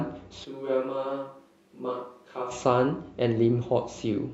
Suratman Markasan and Lim Hock Siew